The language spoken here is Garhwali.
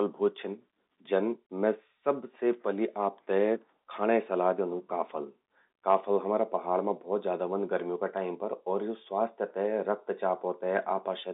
फल भौत छिन। जन मैं सबसे पलि आपते खाणें सलाह द्योंदू काफल। काफल हमरा पहाड़ मां भौत ज्यादा ह्वंद गर्मियों का टाइम पर। यो स्वास्थ्य ते, रक्तचापो ते, आपा